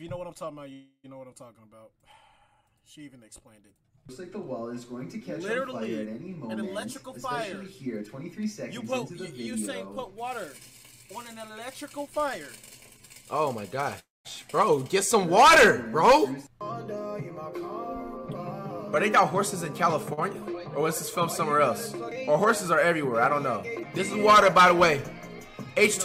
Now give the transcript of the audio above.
you know what I'm talking about, you know what I'm talking about. She even explained it. Looks like the wall is going to catch Literally, on fire at any moment. An electrical especially here, 23 seconds you put, into the video. You saying put water on an electrical fire. Oh my gosh. Bro, get some water, bro! But they got horses in California? Or was this filmed somewhere else? Or horses are everywhere, I don't know. This is water, by the way.